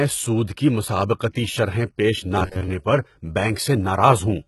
سود کی مسابقتی شرحیں پیش نہ کرنے پر بینک سے ناراض ہوں۔